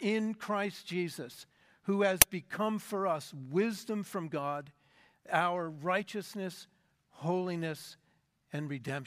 in Christ Jesus, who has become for us wisdom from God, our righteousness, holiness, and redemption.